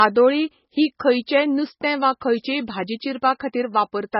आदोळी ही खंयचेय नुस्तें वा खंयचीय भाजी चिरपाक खातीर वापरतात